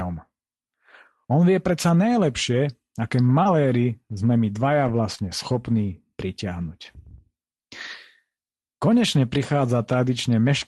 ňom? On vie predsa najlepšie, aké maléry sme my dvaja vlastne schopní pritiahnuť. Konečne prichádza tradične